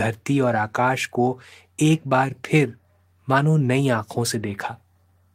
धरती और आकाश को एक बार फिर मानो नई आंखों से देखा